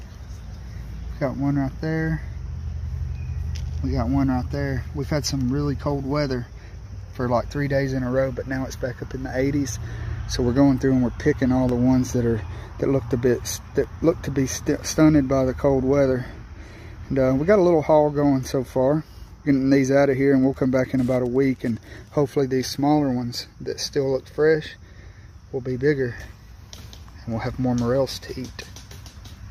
Got one right there. We got one right there. We've had some really cold weather for like three days in a row, but now it's back up in the 80s. So we're going through and we're picking all the ones that are that looked a bit that looked to be st stunted by the cold weather. And uh, we got a little haul going so far getting these out of here and we'll come back in about a week and hopefully these smaller ones that still look fresh will be bigger and we'll have more morels to eat.